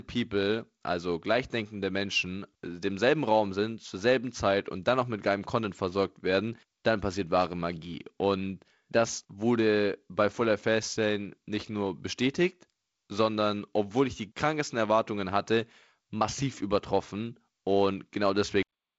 people also gleichdenkende Menschen, demselben Raum sind, zur selben Zeit und dann noch mit geilem Content versorgt werden, dann passiert wahre Magie. Und das wurde bei voller Feststellen nicht nur bestätigt, sondern obwohl ich die krankesten Erwartungen hatte, massiv übertroffen. Und genau deswegen